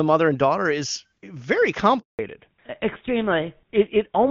mother and daughter is very complicated. Extremely. It it